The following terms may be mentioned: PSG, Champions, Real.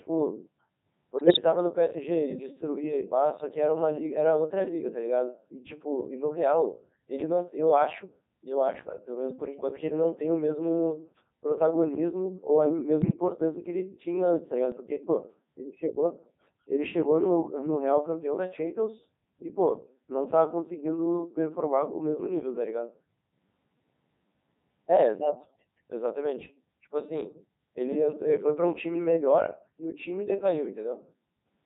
tipo, quando ele tava no PSG, ele destruía e pá, só que era uma liga, era outra liga, tá ligado? E tipo, e no Real, ele não, eu acho, eu acho, pelo menos por enquanto, que ele não tem o mesmo protagonismo ou a im- mesma importância que ele tinha antes, tá ligado? Porque, pô, ele chegou, ele chegou no, no Real campeão da Champions e, pô, não tá conseguindo performar o mesmo nível, tá ligado? É, exato. Exatamente. Tipo assim, ele, ele foi pra um time melhor e o time decaiu, entendeu?